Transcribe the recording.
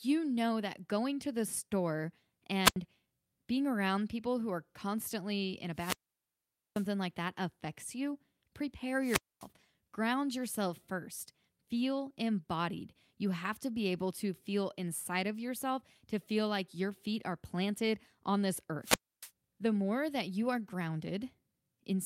you know that going to the store and being around people who are constantly in a something like that affects you, prepare Ground yourself first. Feel embodied. You have to be able to feel inside of yourself to feel like your feet are planted on this earth. The more that you are grounded